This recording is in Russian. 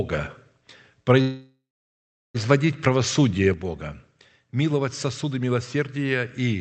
Бога, производить правосудие Бога, миловать сосуды милосердия и навлекать гнев на